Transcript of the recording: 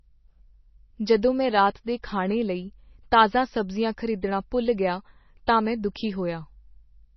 ਜਦੋਂ ਮੈਂ ਰਾਤ ਦੇ ਖਾਣੇ ਲਈ ਤਾਜ਼ਾ ਸਬਜ਼ੀਆਂ ਖ਼ਰੀਦਣਾ ਭੁੱਲ ਗਿਆ ਤਾਂ ਮੈ ਦੁਖੀ ਹੋਇਆ।